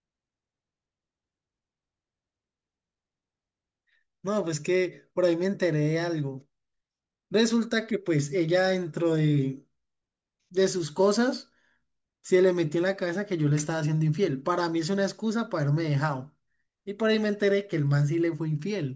No, pues que por ahí me enteré de algo. Resulta que pues ella dentro de de sus cosas. se le metió en la cabeza que yo le estaba haciendo infiel. Para mí es una excusa para haberme dejado. Y por ahí me enteré que el man sí le fue infiel.